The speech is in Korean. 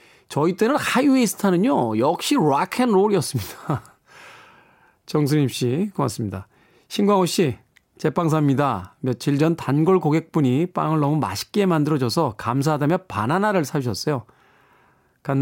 저희 때는 하이웨이 스타는요 역시 락앤롤이었습니다. 정수림 씨 고맙습니다. 신광호 씨 제빵사입니다. 며칠 전 단골 고객분이 빵을 너무 맛있게 만들어줘서 감사하다며 바나나를 사주셨어요. 갓나오